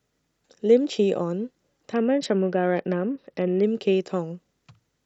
Lim Chee Onn Tharman Shanmugaratnam and Lim Kay Tong